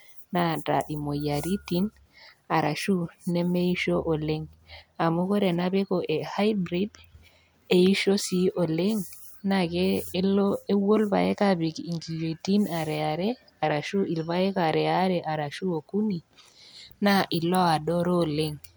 naata imoyaritin arashu inemeisho oleng' amu ore ena peko e Hybrid, eisho sii oleng' naa kepuo ilpaek aapik inkiyiotin are are, ashu ilpaek aare are arashu okuni naa ilaadoro oleng',